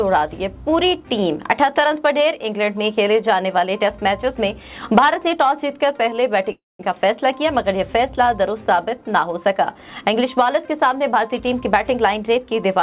उड़ा दिए पूरी टीम अठहत्तर अंक पर ढेर इंग्लैंड में खेले जाने वाले टेस्ट मैचेस में भारत ने टॉस जीतकर पहले बैटिंग का फैसला किया मगर यह फैसला दरुस्त साबित ना हो सका इंग्लिश बॉलर्स के सामने भारतीय टीम की बैटिंग लाइन रेत की दीवार